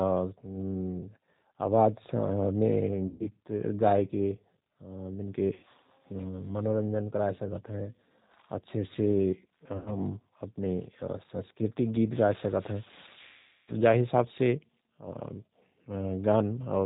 अवाजमे गित गाएके विनके अ मनोरंजन कराए सकत हयं अच्छेसे हम अपनी संस्कृतिकी गीत गाए सकत हयं । जा हिसावसे गान और